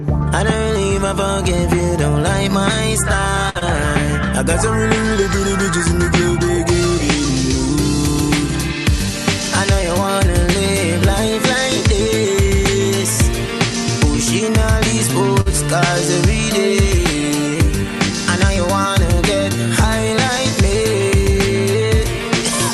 I forgive you don't like my style I got some really, really pretty bitches in the club, they getting loose I know you wanna live life like this Pushing all these sports cars every day I know you wanna get high like me